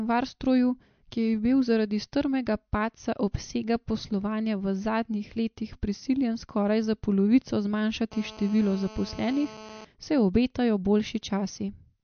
Varstroju, ki je bil zaradi strmega padca obsega poslovanja v zadnjih letih prisiljen skoraj za polovico zmanjšati število zaposlenih, se obetajo boljši časi.